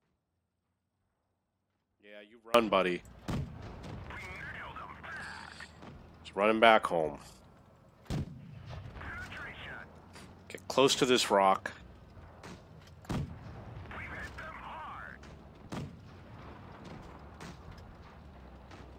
run, buddy. He's running back home. close to this rock.